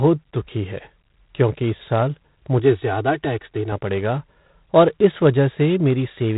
बहुत दुखी है, क्योंकि इस साल मुझे ज़्यादा टैक्स देना पड़ेगा और इस वजह से मेरी सेविंग